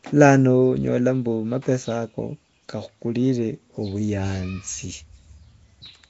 Lano onyola mbu amapesa ako kakhukurire obuyanzi.